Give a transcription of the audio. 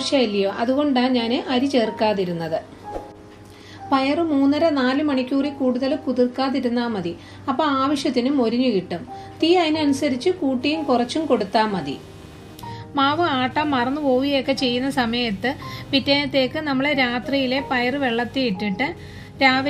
ഇല്ലയോ അതുകൊണ്ടാണ് ഞാൻ അരി ചേർക്കാതിരുന്നത് പയർ മൂന്നര നാല് മണിക്കൂറിൽ കൂടുതൽ കുതിർക്കാതിരുന്നാൽ മതി അപ്പോൾ ആവശ്യത്തിന് മൊരിഞ്ഞു കിട്ടും തീ അതിനനുസരിച്ച് കൂട്ടിയും കുറച്ചും കൊടുത്താൽ മതി മാവ് ആട്ടാൻ മറന്നു പോവുകയൊക്കെ ചെയ്യുന്ന സമയത്ത് പിറ്റേത്തേക്ക് നമ്മൾ രാത്രിയിലെ പയർ വെള്ളത്തിൽ ഇട്ടിട്ട് രാവിലെ